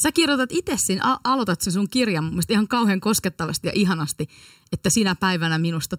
Sä kirjoitat itse siinä, aloitat sen sun kirjan mun ihan kauhean koskettavasti ja ihanasti, että sinä päivänä minusta